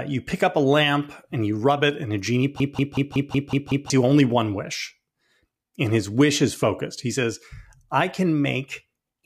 you pick up a lamp and you rub it, and a genie pops you only one wish. And his wish is focused. He says, I can make